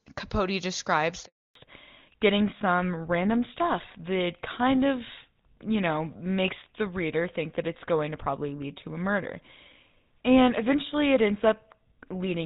Capote describes, just getting some random stuff that kind of, you know, makes the reader think that it's going to probably lead to a murder. And eventually it ends up leading